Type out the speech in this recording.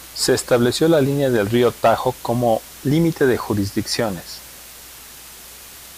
Se estableció la línea del río Tajo como límite de jurisdicciones.